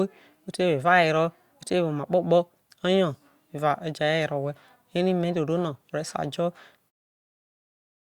wete wo evawero whe te wo oma kpo kpo ko ye ho era eje were owhe, eri me roro no ore sei jo ore